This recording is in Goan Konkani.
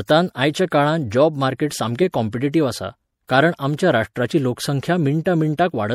भारतांत आयच्या काळांत जॉब मार्केट सामकें कॉम्पिटिटीव आसा, कारण आमच्या राष्ट्राची लोकसंख्या मिण्टा मिण्टाक वाडत